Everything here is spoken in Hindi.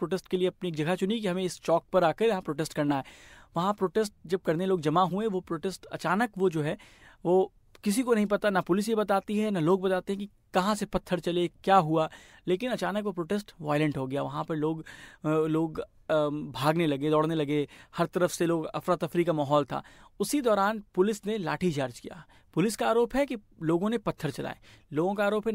प्रोटेस्ट के लिए अपनी एक जगह चुनी कि हमें इस चौक पर आकर यहाँ प्रोटेस्ट करना है वहाँ प्रोटेस्ट जब करने लोग जमा हुए वो प्रोटेस्ट अचानक वो जो है वो किसी को नहीं पता ना पुलिस ये बताती है ना लोग बताते हैं कि कहाँ से पत्थर चले क्या हुआ लेकिन अचानक वो प्रोटेस्ट वायलेंट हो गया वहाँ पर लोग लोग भागने लगे दौड़ने लगे हर तरफ से लोग अफरा तफरी का माहौल था उसी दौरान पुलिस ने लाठीचार्ज किया पुलिस का आरोप है कि लोगों ने पत्थर चलाए लोगों का आरोप है